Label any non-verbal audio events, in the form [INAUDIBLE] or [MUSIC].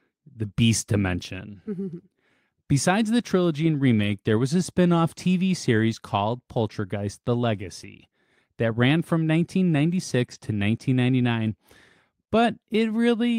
the Beast Dimension. [LAUGHS] Besides the trilogy and remake, there was a spin off TV series called Poltergeist The Legacy that ran from 1996 to 1999, but it really